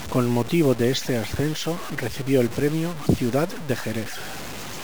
Con motivo de este ascenso recibió el premio Ciudad de Jerez.